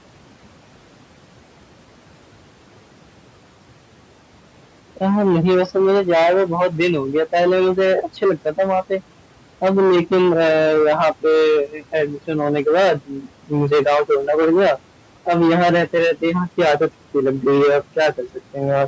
अह, नहीं वैसे मुझे जाए हुए बहुत दिन हो गया पहले मुझे अच्छे लगता था वहाँ पे अब लेकिन अ, यहाँ पे एडमिशन होने के बाद मुझे गांव छोड़ना पड़ गया अब यहाँ रहते रहते यहाँ की आदत सी लग गई है अब क्या कर सकते हैं यार